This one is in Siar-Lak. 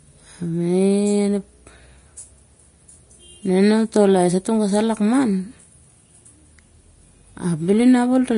na ol taulai sah tongau lakman ap bel inap ol